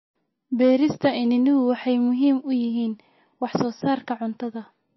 Beerista iniinuhu waxay muhiim u yihiin wax soo saarka cuntada.